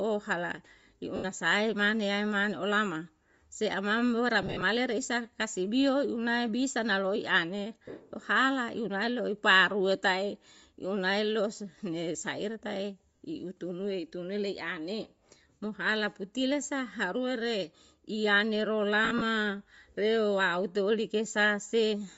hala i unae sahae mane an yae mane olama, se amamrua rame male reisa kasibi yo unae bisa naloi an ne hala, i unae loi paruweta'e, unai lo niye saire tae i utunuwe, tunuwe lai i an ne. Mo hala putile sa haruwe re, iyane rolama, reu waute olike sa se,